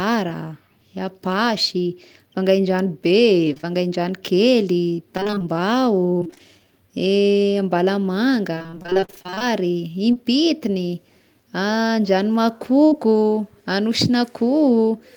i Apasy, Vaingandrano be, Vaingandrano kely, Tagnambao, Ambalamanga, Ambalafary, Impintigny, Andragnomakoko, Anosinakoho,